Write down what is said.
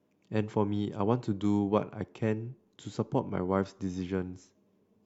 and for me I want to do what I can to support my wife decisions